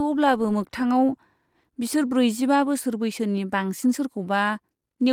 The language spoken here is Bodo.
अब्लाबो मोगथाङाव, बिसोर ब्रैजिबा बोसोर बैसोनि बांसिन सोरखौबा